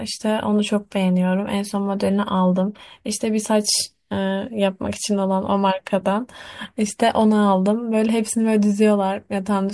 işte onu çok beğeniyorum. En son modelini aldım. İşte bir saç e, yapmak için olan o markadan işte onu aldım. Böyle hepsini böyle diziyorlar yatağın